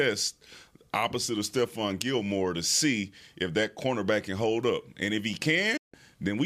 test opposite of Stephon Gilmore to see if that cornerback can hold up. And if he can, then we